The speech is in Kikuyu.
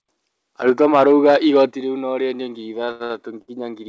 arutwo marauga igotĩ rĩu no rĩendio ngiri ithathatu nginya ngiri